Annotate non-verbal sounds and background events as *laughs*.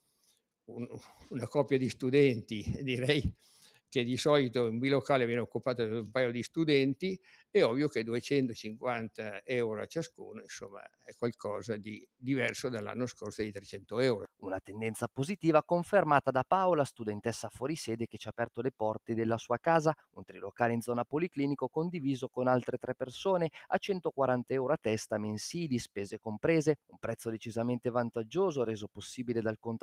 un, una coppia di studenti *laughs* direi che di solito in bilocale viene occupato da un paio di studenti, è ovvio che 250 euro a ciascuno insomma, è qualcosa di diverso dall'anno scorso di 300 euro. Una tendenza positiva confermata da Paola, studentessa fuori sede che ci ha aperto le porte della sua casa, un trilocale in zona policlinico condiviso con altre tre persone a 140 euro a testa mensili, spese comprese, un prezzo decisamente vantaggioso reso possibile dal contratto